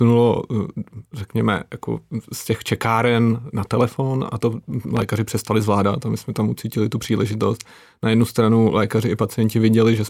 přesunulo, eh, řekněme, jako z těch čekáren na telefon a to lékaři přestali zvládat a my jsme tam ucítili tu příležitost. Na jednu stranu lékaři i pacienti viděli, že